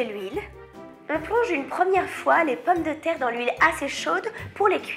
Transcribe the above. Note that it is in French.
l'huile on plonge une première fois les pommes de terre dans l'huile assez chaude pour les